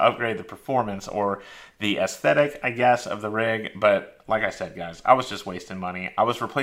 upgrade the performance or the aesthetic i guess of the rig but like i said guys i was just wasting money i was replacing